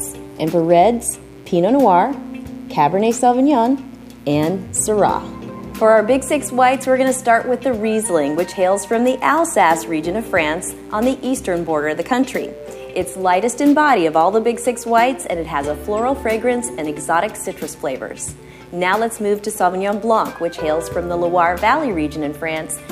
and for reds, Pinot Noir, Cabernet Sauvignon, and Syrah. For our Big Six whites, we're going to start with the Riesling, which hails from the Alsace region of France on the eastern border of the country. It's lightest in body of all the Big Six whites, and it has a floral fragrance and exotic citrus flavors. Now let's move to Sauvignon Blanc, which hails from the Loire Valley region in France,